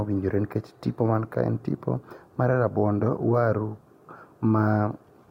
owinjore ,nikech tipo man ka en tipo mar rabuond waru ma